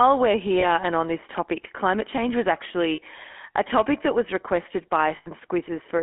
while we're here and on this topic, climate change was actually a topic that was requested by some squizzes for a